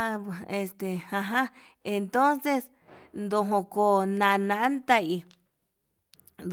este jaja entonces ndojojo nanan tai